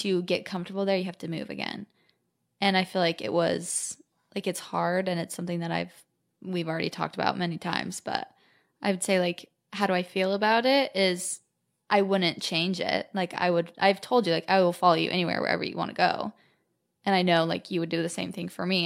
you get comfortable there, you have to move again and I feel like it was like it's hard and it's something that I've we've already talked about many times, but I would say like how do I feel about it is I wouldn't change it. Like I would I've told you like I will follow you anywhere wherever you want to go. And I know like you would do the same thing for me